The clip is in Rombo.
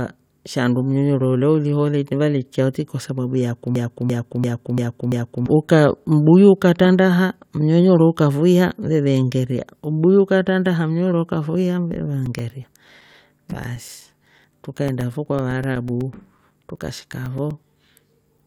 shandu mnyororo ulya ulaaho le valeichya ho tiki kwa sababu ya kumbu uka- mbuyu ukatrandaha mnyonyoro ukafuhia veve engeria. mbuyu ukatrandaha vevengeria baasi trukaenda fo kwa vaarabu tukashika ho